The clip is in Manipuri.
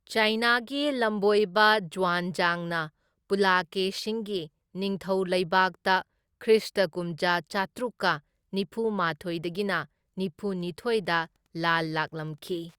ꯆꯥꯏꯅꯥꯒꯤ ꯂꯝꯕꯣꯏꯕ ꯖ꯭ꯋꯥꯟꯖꯥꯡꯅ ꯄꯨꯂꯥꯀꯦꯁꯤꯟꯒꯤ ꯅꯤꯡꯊꯧ ꯂꯩꯕꯥꯛꯇ ꯈ꯭ꯔꯤꯁꯇ ꯀꯨꯝꯖꯥ ꯆꯥꯇ꯭ꯔꯨꯛꯀ ꯅꯤꯐꯨꯃꯥꯊꯣꯢꯗꯒꯤꯅ ꯅꯤꯐꯨ ꯅꯤꯊꯣꯢꯗ ꯂꯥꯜꯂꯛꯂꯝꯈꯤ꯫